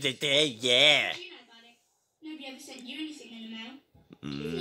Nobody ever sent you anything in the